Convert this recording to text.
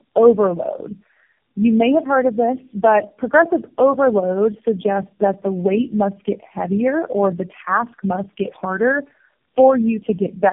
overload. You may have heard of this, but progressive overload suggests that the weight must get heavier or the task must get harder for you to get